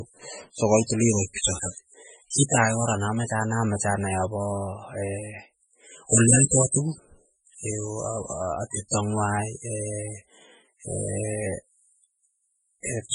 sikoit olikikoit pichotok, kitaake korameche anai ameche anai apoo oleaita tuguk. ateptongwai